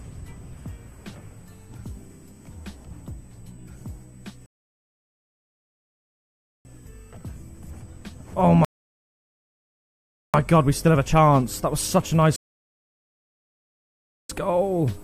Oh my god, we still have a chance. That was such a nice goal.